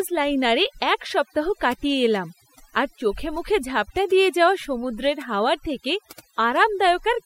লাইনারে এক সপ্তাহ কাটিয়ে এলাম, আর চোখেমুখে ঝাপ্টা দিয়ে যাওয়া সমুদ্রের হাওয়ার থেকে আরামদায়ক আর